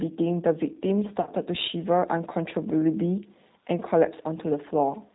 beating the victim started to shiver uncontrollably and collapsed onto the floor